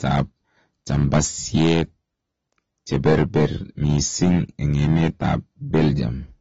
chambasyeek cheberber missing en emeetab Belgium".